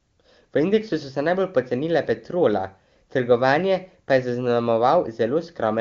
V indeksu so se najbolj pocenile Petrola, trgovanje pa je zaznamoval zelo skromen